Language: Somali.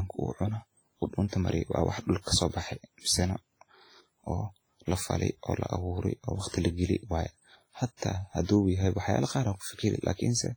xiran wax dulka kasoo baxay wax walbo uu qofka cunaayo dulka ayuu kabaxaa beeraleyda sait